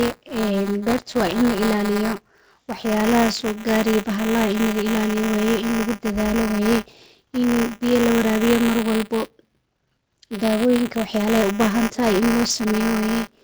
waa in la ilaaliyo in lagu dadaalo waye in la warabiyo waye in